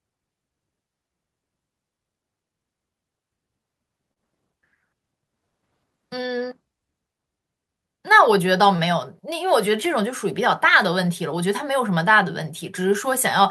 嗯。那我觉得倒没有，那因为我觉得这种就属于比较大的问题了。我觉得它没有什么大的问题，只是说想要